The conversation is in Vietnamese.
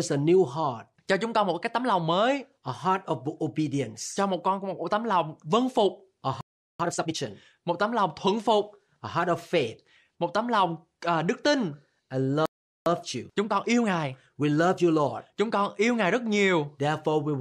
us a new heart cho chúng con một cái tấm lòng mới a heart of obedience cho một con một tấm lòng vâng phục a heart of submission một tấm lòng thuận phục a heart of faith một tấm lòng uh, đức tin I love you chúng con yêu ngài We love you, Lord. Chúng con yêu Ngài rất nhiều. Therefore, we